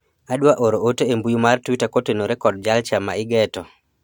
adwaro oro ote e mbui mar twita kotenore kod jalcha ma igeto